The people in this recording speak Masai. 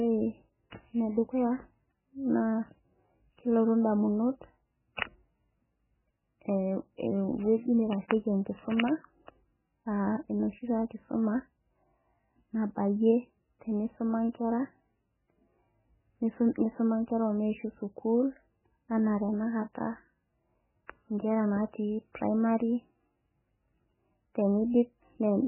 Ore ene dukuya naa kelotu idamunot eweji naitasheki enkisuma aa enoshi taa kisuma nabaiyie teneisuma inkera nisuma inkera omeishu sukul anaa tanakata inkera naati primary teneidip